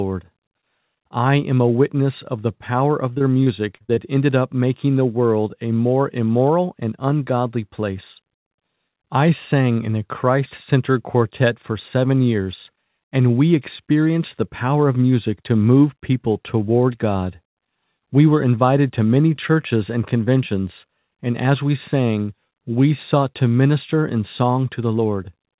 Lord. I am a witness of the power of their music that ended up making the world a more immoral and ungodly place. I sang in a Christ centered quartet for seven years, and we experienced the power of music to move people toward God. We were invited to many churches and conventions, and as we sang, we sought to minister in song to the Lord.